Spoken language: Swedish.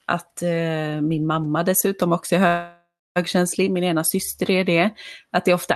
att eh, min mamma dessutom också är högkänslig, min ena syster är det, att det ofta